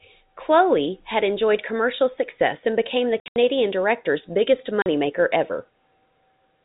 "Chloe" had enjoyed commercial success and became the Canadian director's biggest money maker ever.